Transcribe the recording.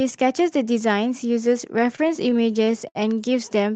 sketches the designs uses reference images and gives them